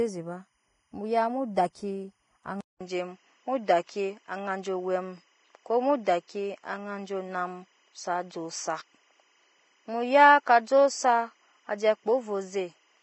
zeze ba muya mu dakki aŋa je mu mun dakki aŋa je owɛ mu ko mu daki aŋa je ona mu saje ozak muya ka je osak a je kpo ovo ze